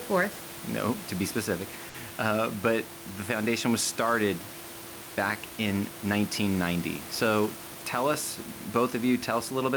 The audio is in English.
24th. No, to be specific. Uh, but the foundation was started back in 1990. So tell us, both of you, tell us a little bit